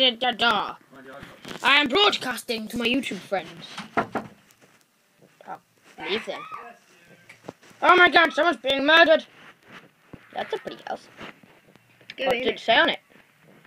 da da. I am broadcasting to my YouTube friends. Oh, leave them. Oh my god, someone's being murdered! That's a pretty house. Go did you say on it.